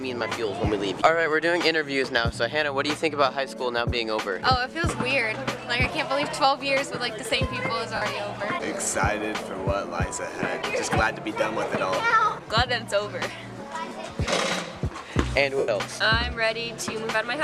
me in my feels when we leave. All right, we're doing interviews now. So Hannah, what do you think about high school now being over? Oh, it feels weird. Like I can't believe 12 years with like the same people is already over. Excited for for what lies ahead. Just glad to be done with it all. Glad that it's over. And what else? I'm ready to move out of my